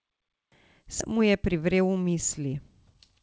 mu je privrel v misli.